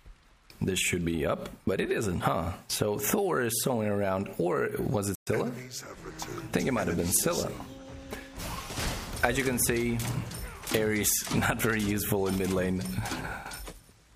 This should be up, but it isn't, huh? So Thor is sewing around, or was it Scylla? I think it might have been Scylla. As you can see, Ares, not very useful in mid lane.